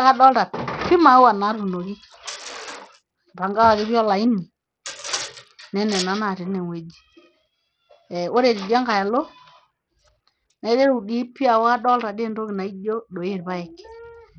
kadolta pii imaua natuunoki ipangakaki pii olaini nenena natii ineng'ueji ore tidia nkae alo naiteru dii pii aaku kadolta dii entoki naijo doi irpayek